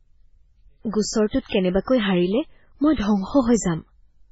গোচৰটোত কেনেবাকৈ হাৰিলে মই ধ্বংস হৈ যাম